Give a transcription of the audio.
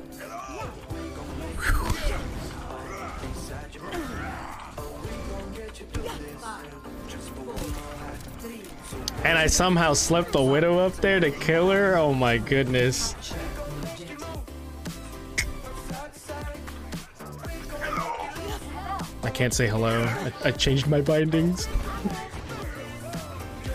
I somehow slept the widow up there to kill her? Oh my goodness. I can't say hello. I, I changed my bindings.